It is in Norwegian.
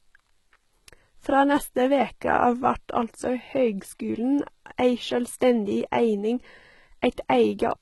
Frå neste veke av vert altså høgskulen ei sjølvstendig eining, eit eige